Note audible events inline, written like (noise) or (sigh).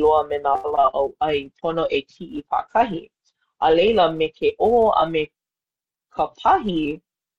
loa me nā lāʻau ʻai, pono e kiʻi pākahi. A leila me ke ʻō a me (hesitation) ka pahi,